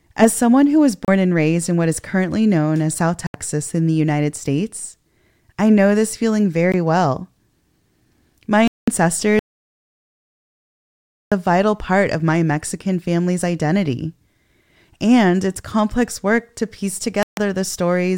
As someone who was born and raised in what is currently known as South Texas in the United States, I know this feeling very well. My ancestors' a vital part of my Mexican family's identity, and it's complex work to piece together the stories